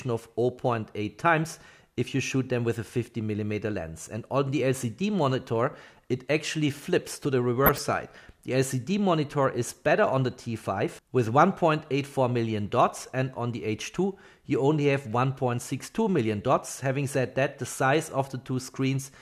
of 0.8 times, if you shoot them with a 50 millimeter lens. And on the LCD monitor, it actually flips to the reverse side. The LCD monitor is better on the T5 with 1.84 million dots and on the H2 you only have 1.62 million dots. Having said that, the size of the two screens